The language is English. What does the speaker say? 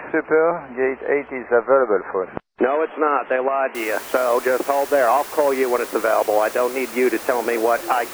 Super, gate 8 is available for us. No, it's not. They lied to you. So just hold there. I'll call you when it's available. I don't need you to tell me what I